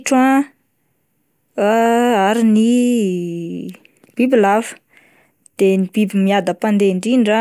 ah, ary ny bibilava, de ny biby miadam-pandeha indrindra